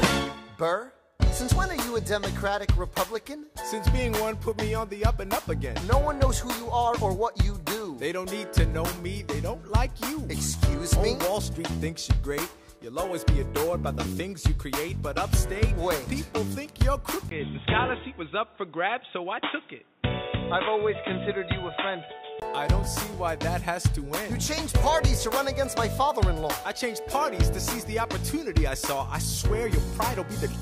Burr? Since when are you a Democratic Republican? Since being one put me on the up and up again. No one knows who you are or what you do. They don't need to know me, they don't like you. Excuse me? Old Wall Street thinks you're great. You'll always be adored by the things you create, but upstate, Wait. people think you're crooked. The scholarship was up for grabs, so I took it. I've always considered you a friend. I don't see why that has to end. You changed parties to run against my father in law. I changed parties to seize the opportunity I saw. I swear your pride will be the